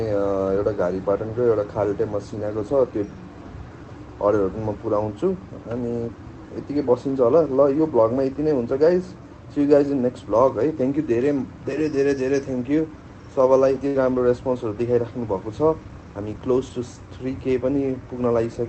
एउटा घारी पाटनको एउटा खाल्टे मसिनाको छ त्यो अर्डरहरू पनि म पुऱ्याउँछु अनि यतिकै बसिन्छ होला ल यो भ्लगमा यति नै हुन्छ guys see you guys in next vlog है थ्याङ्क यू धेरै धेरै धेरै धेरै थ्याङ्क यू सबैलाई यति राम्रो रेस्पोन्सहरू देखाइराख्नु भएको छ हामी क्लोज टु थ्री के पनि पुग्न लागिसक्यो